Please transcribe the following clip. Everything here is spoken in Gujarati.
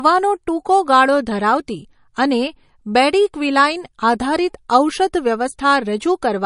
દવાનો ટૂંકો ગાળો ધરાવતી અને બેડિક્વિલાઇન આધારિત ઔષધ વ્યવસ્થા રજૂ